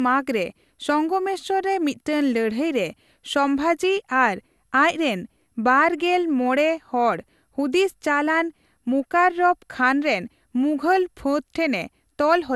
ᱨᱮ ᱥᱚᱝᱜᱚᱢᱮᱥᱥᱚᱨ ᱨᱮ ᱢᱤᱫᱴᱮᱱ ᱞᱟᱹᱲᱦᱟᱹᱭ ᱨᱮ ᱥᱚᱢᱵᱷᱟᱡᱤ ᱟᱨ ᱟᱡᱽᱨᱮᱱ ᱒᱕ ᱦᱚᱲ ᱦᱩᱫᱤᱥ ᱪᱟᱞᱼᱟᱱ ᱢᱩᱠᱟᱨᱨᱚᱵᱽ ᱠᱷᱟᱱ ᱨᱮᱱ ᱢᱩᱜᱷᱚᱞ ᱯᱷᱟᱹᱫ ᱴᱷᱮᱱᱮ ᱛᱚᱞ